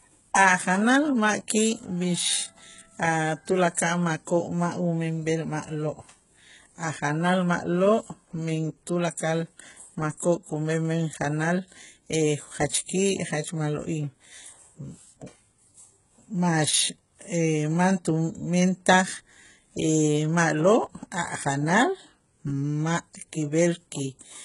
A' janal ma' ki' b'ix a' tulakal makoo' ma' umenb'el ma'lo' a' janal ma'lo', men tulakal makoo' kumenb'el janal jach ki' jach ma'lo'il max man tumentaj ma'lo' a' janal ma' kib'el ki-